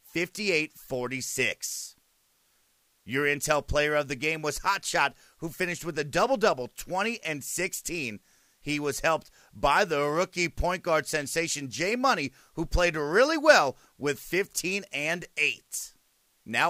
58-46. Your Intel player of the game was Hotshot, who finished with a double double 20 and 16. He was helped by the rookie point guard sensation Jay Money, who played really well with 15 and 8. Now,